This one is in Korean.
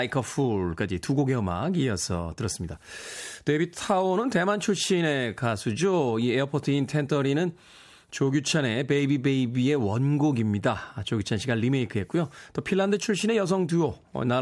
Like a Fool까지 두 곡의 음악 이어서 들었습니다. 데이비 타워는 대만 출신의 가수죠. 이 에어포트 인텐0리는 조규찬의 베이비 베이비의 원곡입니다. 아, 조규찬 씨가 리메이크했고요. 또 핀란드 출신의 여성 듀오 어, 나런